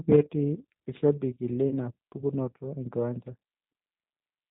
petii ilshabik leina pukunoto enkiwanja